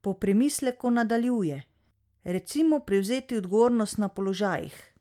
Po premisleku nadaljuje: "Recimo prevzeti odgovornost na položajih.